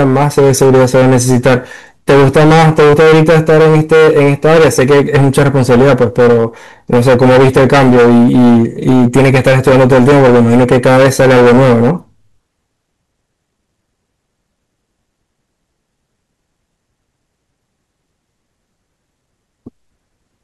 más ciberseguridad se va a necesitar. ¿Te gusta más, te gusta ahorita estar en este, en esta área? Sé que es mucha responsabilidad, pues, pero no sé cómo viste el cambio y, y, y tienes que estar estudiando todo el tiempo porque me imagino que cada vez sale algo nuevo, ¿no?